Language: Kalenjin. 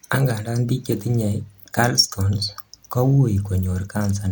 angandan biik chetinyei gallstones kowuui konyor cancer